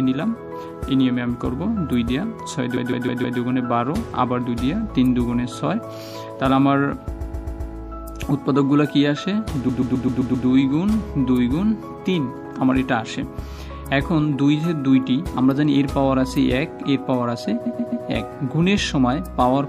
নিলাম এই নিয়মে আমি করব দুই দিয়া ছয় দুগুণে বারো আবার দুই দিয়া তিন দুগুণে ছয় তাহলে আমার উৎপাদকগুলো কি আসে দুই গুণ দুই গুণ তিন আমার এটা আসে এখন দুই যে দুইটি আমরা জানি এর পাওয়ার আছে এক এর পাওয়ার আছে এক গুণের সময় পাওয়ার